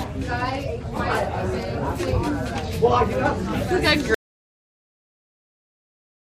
Look at